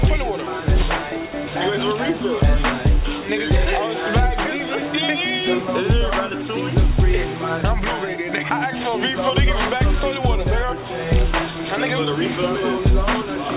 water. Niggas were refill. Niggas, oh, smack, these I'm blue rated, nigga. I asked for a refill, they give me back the toilet water, nigga. That nigga was a refill.